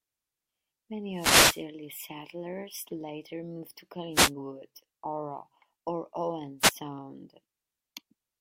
Many of these early settlers later moved to Collingwood, Oro, or Owen Sound.